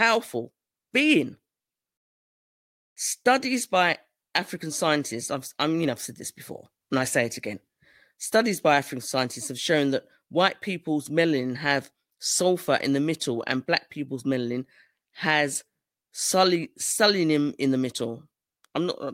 powerful, being. Studies by African scientists, I've, I mean, I've said this before, and I say it again. Studies by African scientists have shown that white people's melanin have sulfur in the middle and black people's melanin has Sully, selenium in the middle. I'm not,